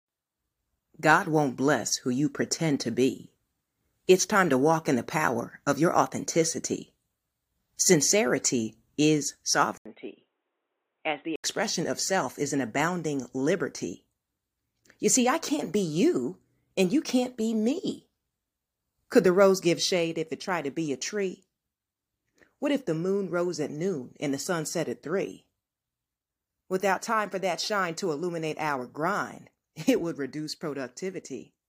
God won't bless who you pretend to be. It's time to walk in the power of your authenticity. Sincerity is sovereignty, as the expression of self is an abounding liberty. You see, I can't be you, and you can't be me. Could the rose give shade if it tried to be a tree? What if the moon rose at noon and the sun set at three? Without time for that shine to illuminate our grind, it would reduce productivity.